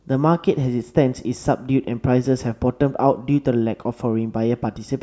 the market as it stands is subdued and prices have bottomed out due to the lack of foreign buyer participation